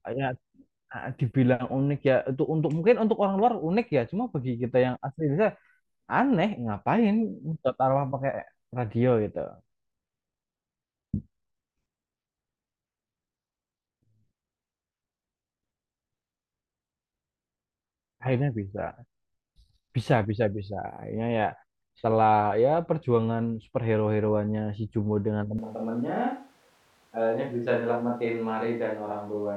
ya ah, dibilang unik ya itu untuk mungkin untuk orang luar unik ya cuma bagi kita yang asli bisa aneh ngapain buat arwah pakai radio gitu akhirnya bisa bisa bisa bisa akhirnya ya setelah ya perjuangan superhero-heroannya si Jumbo dengan teman-temannya Kayaknya bisa nyelamatin Mari dan orang tuanya.